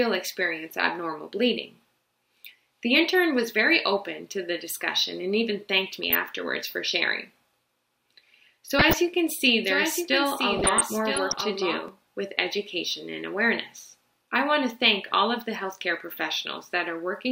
experience abnormal bleeding. The intern was very open to the discussion and even thanked me afterwards for sharing. So, as you can see, there is still a lot more work to do with education and awareness. I want to thank all of the healthcare professionals that are working